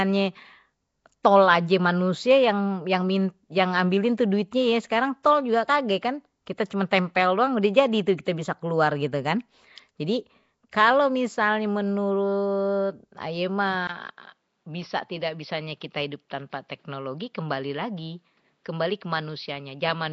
tol aje manusie yang yang ambilin tuh duitnye ye sekarang tol juga kage kan kite cuma tempel doang udah jadi tuh kite bisa keluar gitu kan jadi kalau misalnya menurut aye mah bisa tidak bisanya kita hidup tanpa teknologi kembali lagi kembali ke manusianya zaman